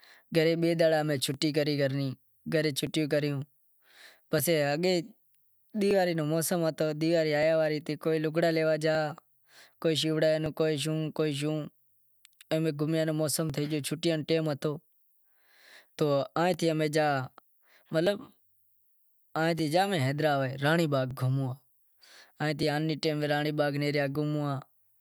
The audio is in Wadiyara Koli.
گھرے بئے دہاڑا امیں چھوٹی کری پسے اگے ڈینہں واڑی موسم ہتی، تو کوئی لگڑا لیوا گیو تو کوئی شوڑا تو کوئی شوں تو کوئی شوں، امیں گھومیا نو موسم تھے گیا پست امیں گیا حیدرآباد رانڑی باغ گھوموا